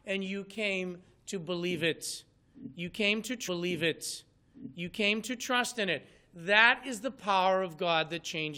and you came to believe it. You came to trust in it. That is the power of God that changes